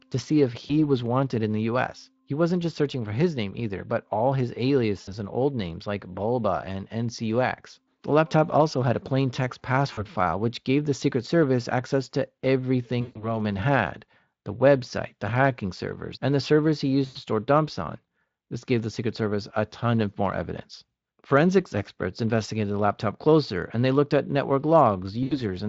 to see if he was wanted in the US. He wasn't just searching for his name either, but all his aliases and old names like Bulba and NCUX. The laptop also had a plain text password file, which gave the Secret Service access to everything Roman had the website, the hacking servers, and the servers he used to store dumps on. This gave the Secret Service a ton of more evidence. Forensics experts investigated the laptop closer and they looked at network logs, users, and